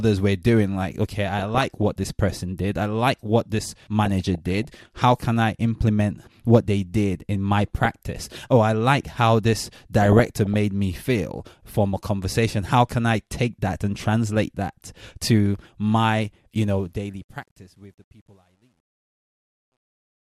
others were doing. Like, okay, I like what this person did. I like what this manager did. How can I implement what they did in my practice? Oh, I like how this director made me feel from a conversation. How can I take that and translate that to my, you know, daily practice with the people I lead? So my interest